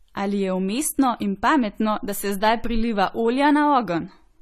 Ali je umestno in pametno, da se zdaj priliva olja na ogenj?